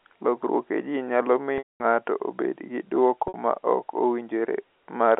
Lokiruok e gene nyalo miyo ng’ato obed gi dwoko ma ok owinjore mar